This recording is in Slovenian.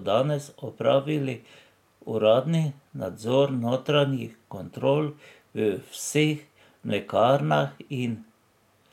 danes opravili uradni nadzor notranjih kontrol v vseh mlekarnah in